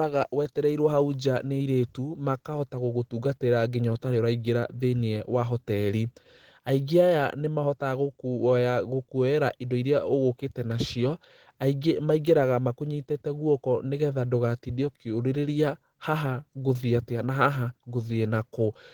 ũkoraga wetereirwo hau nja nĩ airĩtu makahota gũgũtungatĩra nginya ũtarĩ ũraingĩra thĩiniĩ wa hoteri. Aingĩ aya nĩ mahotaga gũkuoya, gũkuoyera indo iria ũgũkĩte nacio, aingĩ maingĩraga makũnyitĩte guoko nĩgetha ndũgatinde ũkĩũrĩrĩria haha ngũthiĩ atĩa na haha ngũthiĩ nakũ.